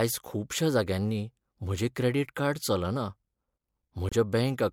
आयज खुबश्या जाग्यांनी म्हजें क्रॅडिट कार्ड चलना. म्हज्या बँक